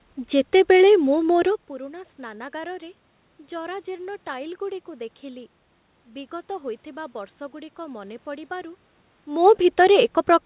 ଯେତେବେଳେ ମୁଁ ମୋର ପୁରୁଣା ସ୍ନାନାଗାରରେ ଜରାଜୀର୍ଣ୍ଣ ଟାଇଲଗୁଡ଼ିକୁ ଦେଖିଲି, ବିଗତ ହୋଇଥିବା ବର୍ଷଗୁଡ଼ିକ ମନେ ପଡ଼ିବାରୁ, ମୋ ଭିତରେ ଏକ